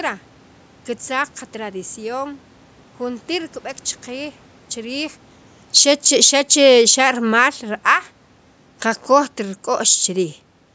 kitzaq qatradición juntir kib'ek chaqiij chiriij xa' rimal ra'aj qakojt rik'ox chi riij